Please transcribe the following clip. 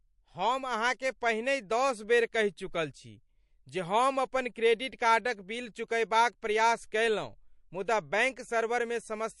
हम अहाँकेँ पहिनहि दस बेर कहि चुकल छी जे हम अपन क्रेडिट कार्डक बिल चुकयबाक प्रयास कयलहुँ मुदा बैंक सर्वरमे समस्या